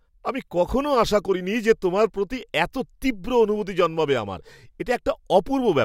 আমি কখনও আশা করিনি যে তোমার প্রতি এত তীব্র অনুভূতি জন্মাবে আমার। এটা একটা অপূর্ব